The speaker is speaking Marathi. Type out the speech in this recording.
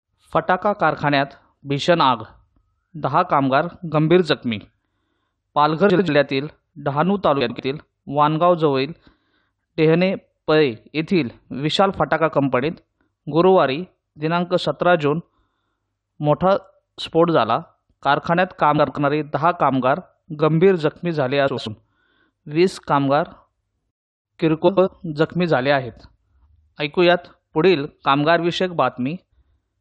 फटाका कारखान्यात भीषण आग दहा कामगार गंभीर जखमी पालघर जिल्ह्यातील डहाणू तालुक्यातील वानगावजवळील टेहने पै येथील विशाल फटाका कंपनीत गुरुवारी दिनांक सतरा जून मोठा स्फोट झाला कारखान्यात काम करणारे दहा कामगार गंभीर जखमी झाले असून वीस कामगार किरकोळ जखमी झाले आहेत ऐकूयात पुढील कामगारविषयक बातमी